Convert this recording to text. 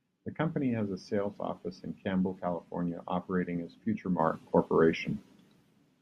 The company has a sales office in Campbell, California operating as Futuremark Corporation.